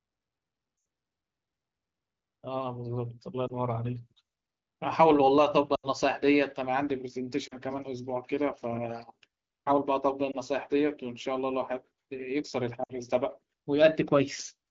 اه بالظبط الله ينور عليك احاول والله اطبق النصايح ديت انا عندي برزنتيشن كمان اسبوع كده فحاول بقى اطبق النصايح ديت وان شاء الله الواحد يكسر الحاجز ده بقى ويأدي كويس